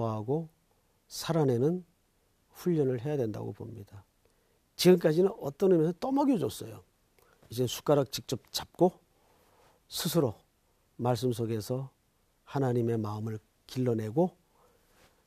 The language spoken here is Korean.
소화하고 살아내는 훈련을 해야 된다고 봅니다. 지금까지는 어떤 의미에서 떠먹여줬어요. 이제 숟가락 직접 잡고 스스로 말씀 속에서 하나님의 마음을 길러내고